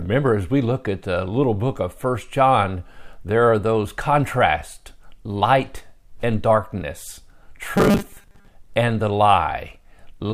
Remember, as we look at the little book of First John, there are those contrasts light and darkness, truth and the lie,